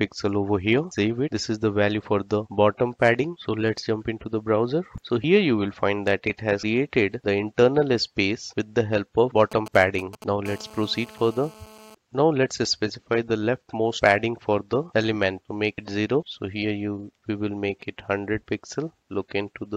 pixel over here save it this is the value for the bottom padding so let's jump into the browser so here you will find that it has created the internal space with the help of bottom padding now let's proceed further now let's specify the leftmost padding for the element to make it 0. So here you we will make it 100 pixel. Look into the